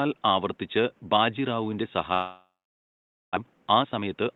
ആവർത്തിച്ച് ബാജി റാവുവിൻ്റെ സഹായം ആ സമയത്ത്